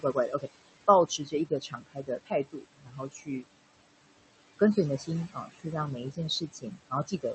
怪怪的，OK，保持着一个敞开的态度，然后去。跟随你的心啊，去让每一件事情，然后记得哦，